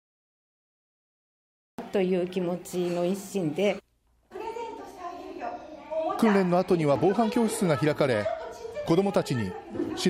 という気持ちの一心で訓練の後には防犯教室が開かれ子どもたちに知